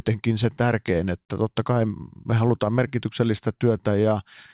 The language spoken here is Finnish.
kuitenkin se tärkein, että totta kai me halutaan merkityksellistä työtä ja,